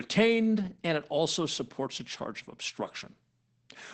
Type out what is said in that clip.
retained, and it also supports a charge of obstruction.